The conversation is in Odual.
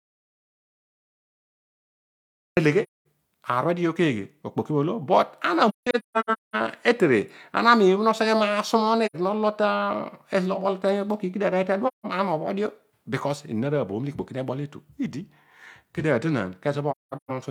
leghe aar obho adighi o keeghe okpoki odo but anan amute tetere ana miin bho noseghe masumuner no logh eso oteiy okpoki ana obho dio kedio aadion aan kezobho ony obho adnono suo